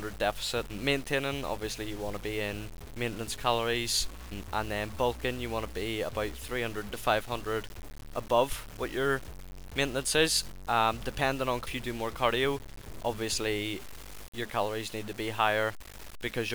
deficit. Maintaining, obviously, you want to be in maintenance calories, and then bulking, you want to be about 300 to 500 above what your maintenance is. Um, depending on if you do more cardio, obviously, your calories need to be higher because you're